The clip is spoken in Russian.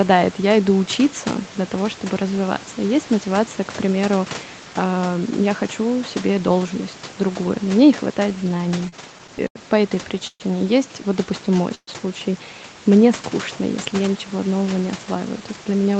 страдает. Я иду учиться для того, чтобы развиваться. Есть мотивация, к примеру, э, я хочу себе должность другую, но мне не хватает знаний э, по этой причине. Есть, вот, допустим, мой случай. Мне скучно, если я ничего нового не осваиваю. То есть для меня